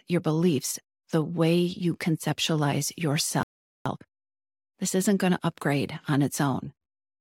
your beliefs, the way you conceptualize yourself, this isn't going to upgrade on its own.